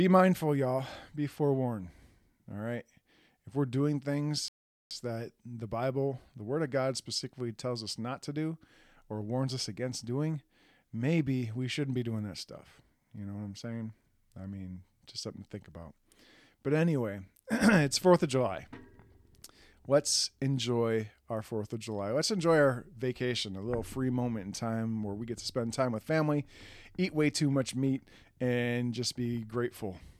be mindful, y'all. Be forewarned. All right. If we're doing things that the Bible, the Word of God specifically tells us not to do or warns us against doing, maybe we shouldn't be doing that stuff. You know what I'm saying? I mean, just something to think about. But anyway, it's 4th of July. Let's enjoy our 4th of July. Let's enjoy our vacation, a little free moment in time where we get to spend time with family, eat way too much meat, and just be grateful